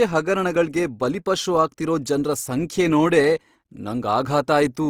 ಹಗರಣಗಳ್ಗೆ ಬಲಿಪಶು ಆಗ್ತಿರೋ ಜನ್ರ ಸಂಖ್ಯೆ ನೋಡೇ ನಂಗ್ ಆಘಾತ ಆಯ್ತು.